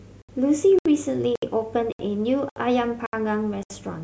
Lucie recently opened a new Ayam Panggang restaurant